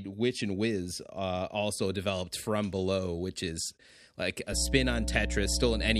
Witch and Wiz uh, also developed From Below, which is like a spin on Tetris, still an